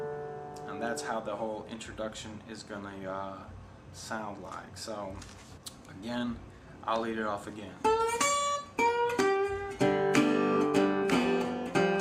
how the whole introduction is going to uh, sound like. So again, I'll lead it off again.